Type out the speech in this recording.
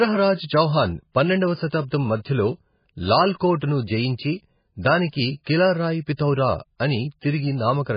విగ్రహరాజ్ చౌహాన్ పన్నెండవ శతాబ్దం మధ్యలో లాల్ కోట్ ను జయించి దానికి కిలా రాయ్ పిథౌరా అని తిరిగి నామకరణం